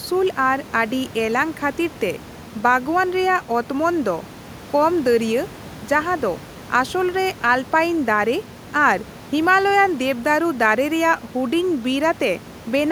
ᱩᱥᱩᱞ ᱟᱨ ᱟᱹᱰᱤ ᱮᱞᱟᱝ ᱠᱷᱟᱹᱛᱤᱨ ᱛᱮ ᱵᱟᱜᱽᱣᱟᱱ ᱨᱮᱭᱟᱜ ᱚᱛᱢᱚᱱ ᱫᱚ ᱠᱚᱢ ᱫᱟᱹᱨᱭᱟᱹ, ᱡᱟᱦᱟᱸ ᱫᱚ ᱟᱥᱚᱞ ᱨᱮ ᱟᱞᱯᱟᱭᱤᱱ ᱫᱟᱨᱮ ᱟᱨ ᱦᱤᱢᱟᱞᱚᱭᱟᱱ ᱫᱮᱵᱽᱫᱟᱨᱩ ᱫᱟᱨᱮ ᱨᱮᱭᱟᱜ ᱦᱩᱰᱤᱧ ᱵᱤᱨ ᱟᱛᱮ ᱵᱮᱱᱟᱣ